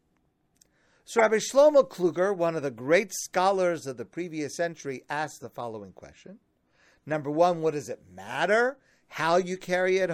So Rabbi Shlomo Kluger, one of the great scholars of the previous century, asked the following question Number one, what does it matter how you carry it